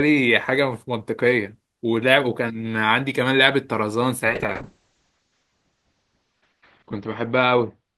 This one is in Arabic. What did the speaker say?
لي حاجه مش منطقيه ولعب وكان عندي كمان لعبه طرزان ساعتها كنت بحبها قوي